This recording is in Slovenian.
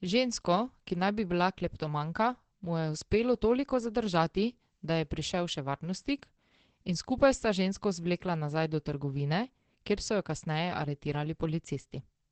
Žensko, ki naj bi bila kleptomanka, mu je uspelo toliko zadržati, da je prišel še varnostnik, in skupaj sta žensko zvlekla nazaj do trgovine, kjer so jo kasneje aretirali policisti.